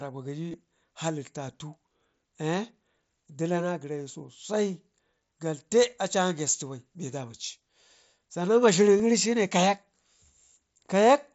migəyi hallitatu dila na gərayu, sosai kalte aci a gəsta baibe dabaci sannan mashirin gəri shine kayak, kayak